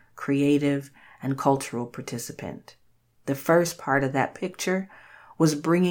creative, and cultural participant. The first part of that picture was bringing